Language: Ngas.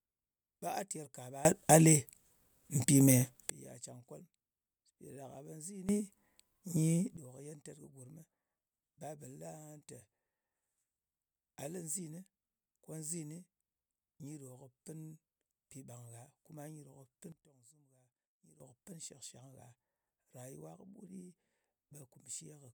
ɓe a ter ka ɓa a le. Mpì me? Mpì ye gha can kolm. Mpì ɗa ɗak-a ɓe nzini, nyi ɗo kɨ yantar kɨ gurmɨ. Babɨl lɨ aha tē, a lɨ nzinɨ ko nzinɨ nyi ɗo kɨ pɨn pìɓang ngha. Kuma nyi ɗo kɨ pɨn tòng zum ngha, nyi ɗo kɨ pɨn shɨkshang ngha. Rayuwa fa kɨbut ɗi, ɓe kumshe kɨ